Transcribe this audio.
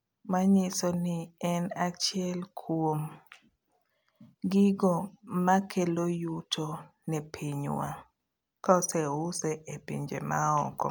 manyiso ni en achiel kuom gigo makelo yuto ne pinywa koseuse e pinje maoko.